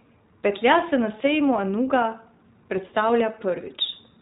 Petlja se na sejmu Anuga predstavlja prvič.